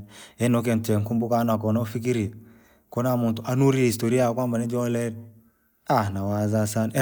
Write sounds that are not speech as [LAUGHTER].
Yaani nokontu chenkumbuka na konaa ufikirie, konaa muntu anuriye historia ya kwamba nijole, [HESITATION] mawazo sana